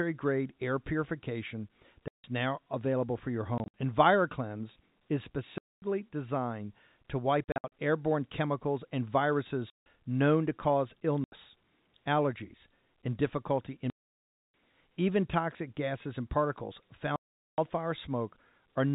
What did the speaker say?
grade air purification that's now available for your home. EnviroKlenz is specifically designed to wipe out airborne chemicals and viruses known to cause illness, allergies, and difficulty in Even toxic gases and particles found wildfire smoke are